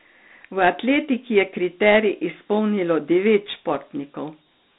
V atletiki je kriterij izpolnilo devet športnikov.